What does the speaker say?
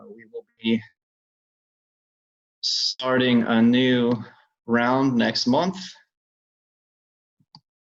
we will be starting a new round next month.